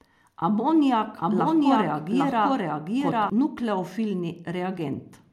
Amonijak lahko reagira kot nukleofilni reagent.